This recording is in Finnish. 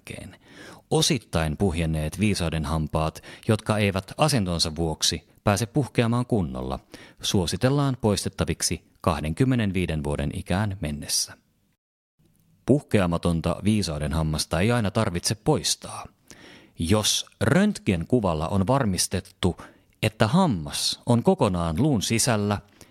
jälkeen. Osittain puhjenneet viisauden hampaat, jotka eivät asentonsa vuoksi pääse puhkeamaan kunnolla, suositellaan poistettaviksi 25 vuoden ikään mennessä. Puhkeamatonta viisauden hammasta ei aina tarvitse poistaa. Jos röntgenkuvalla on varmistettu, että hammas on kokonaan luun sisällä,